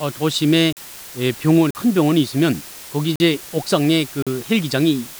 어, 도심에 예, 병원 큰 병원이 있으면 거기 이제 옥상에 그 헬기장이